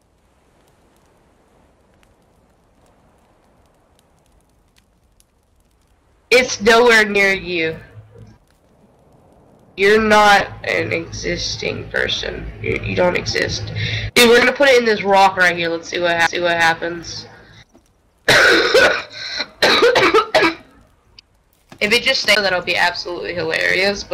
it's nowhere near you. You're not an existing person. You, you don't exist. Dude, we're gonna put it in this rock right here. Let's see what happens. if it just stays though, that'll be absolutely hilarious, but